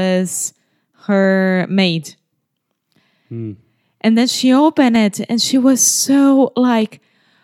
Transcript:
was her maid. Hmm. And then she opened it and she was so like,